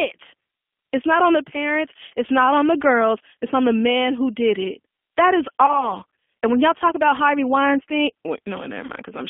it. It's not on the parents, it's not on the girls, it's on the man who did it. That is all. And when y'all talk about Harvey Weinstein, wait, no, never mind, because I'm